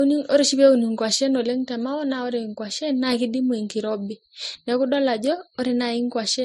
oshi peun inkwashen oleng te Mao na ore inkwashen na kidimu enkirobi. Neeku idol ajo ore nai nkwashen